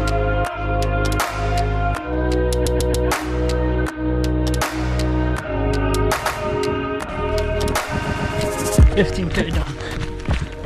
15k done.